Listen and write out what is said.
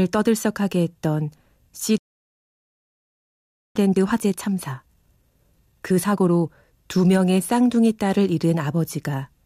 떠들썩하게 했던 시랜드 화재 참사. 그 사고로 두 명의 쌍둥이 딸을 잃은 아버지가